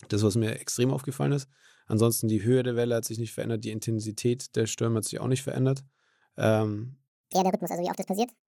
Das, was mir extrem aufgefallen ist. Ansonsten die Höhe der Welle hat sich nicht verändert, die Intensität der Stürme hat sich auch nicht verändert. Ähm, eher der Rhythmus, also wie oft das passiert